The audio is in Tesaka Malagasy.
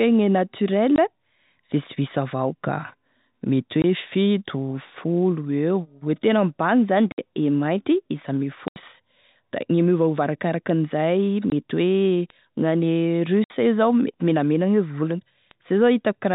koe gne naturela visivisy avao ka, mety hoe fito, folo eo e tena mibahagny zany de e mainty izy ame fotsy da e miovaova arakarakin' izay mety hoe gnane Russe zao menamena gne volony zay zao hitako